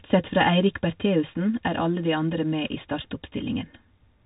Bortsett fra Eirik Bertheussen er alle de andre med i startoppstillingen.